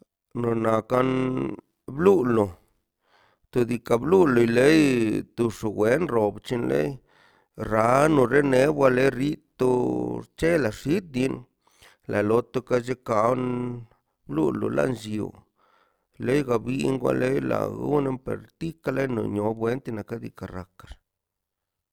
o nakan bluulo te diikaꞌ bluilo de tixi wendo obchin le rano re newa na ri to xc̱hela xi din la loto nika lo xchao um lulo nan lli diu lega bin wale agono per tikale na ninnor wenta kanika rraka